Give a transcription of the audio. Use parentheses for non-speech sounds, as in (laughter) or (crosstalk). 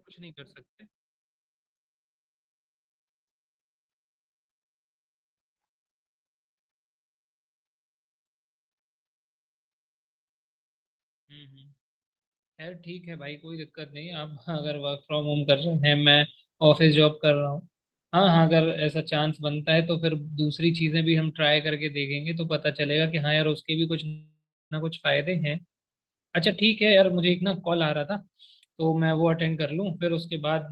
कुछ नहीं कर सकते हम्म हम्म खैर ठीक है भाई कोई दिक्कत नहीं आप (laughs) अगर वर्क फ्रॉम होम कर रहे हैं मैं ऑफिस जॉब कर रहा हूँ हाँ हाँ अगर ऐसा चांस बनता है तो फिर दूसरी चीज़ें भी हम ट्राई करके देखेंगे तो पता चलेगा कि हाँ यार उसके भी कुछ ना कुछ फायदे हैं अच्छा ठीक है यार मुझे एक ना कॉल आ रहा था तो मैं वो अटेंड कर लूँ फिर उसके बाद